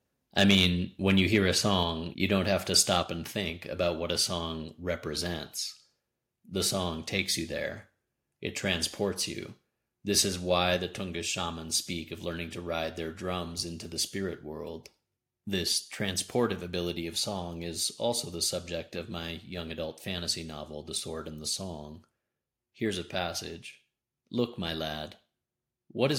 I mean, when you hear a song, you don't have to stop and think about what a song represents. The song takes you there, it transports you. This is why the Tungus shamans speak of learning to ride their drums into the spirit world. This transportive ability of song is also the subject of my young adult fantasy novel, The Sword and the Song. Here's a passage Look, my lad, what is